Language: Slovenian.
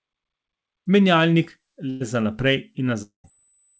Menjalnik le za naprej in nazaj.